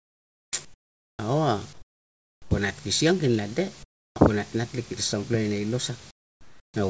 au a po nat ki siang kinla de po natnat lik kite sang pulukai nei los ang, na